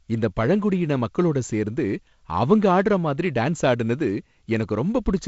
இந்தப் பழங்குடியின மக்களோட சேர்ந்து அவங்க ஆடுற மாதிரி டான்ஸ் ஆடினது எனக்கு ரொம்ப